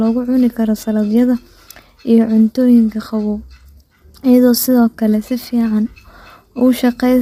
habboon karinta cuntooyin kala duwan iyo isticmaalka cayriin ahaan, sida salad-ka. Sidoo kale, basasha cas waxay si fiican